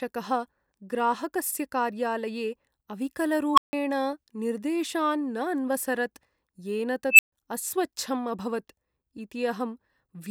ग्राहकस्य कार्यालये अविकलरूपेण निर्देशान् न अन्वसरत्, येन तत् अस्वच्छम् अभवत् इति अहं